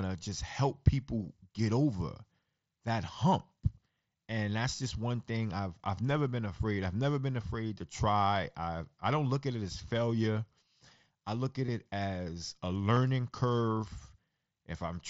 to just help people get over that hump. And that's just one thing I've I've never been afraid. I've never been afraid to try. I I don't look at it as failure. I look at it as a learning curve. If I'm